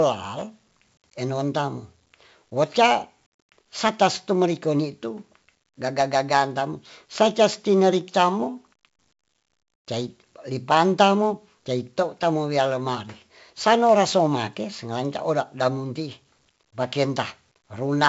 niwelal enontamu waca satas tu merikonitu gaga gagaan tamu sacas tinerik tamu cai lipan tamu cai to tamu wianolamari sanorasoma kei sanganca ora damongki pakenta rurang